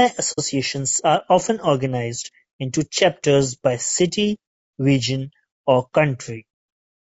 associations are often organized into chapters by city, region, or country.